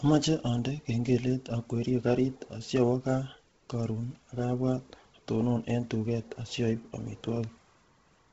Amache andene kengelet akwerie karit asiawo gaa karon akabwar atono eng duket asioip amitwogik